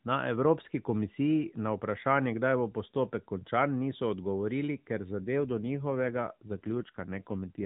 Na evropski komisiji na vprašanje, kdaj bo postopek končan, niso odgovorili, ker zadev do njihovega zaključka ne komentirajo.